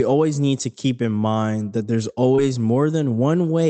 always need to keep in mind that there's always more than one